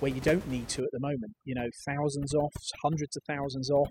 where you don't need to at the moment. You know, thousands off, hundreds of thousands off.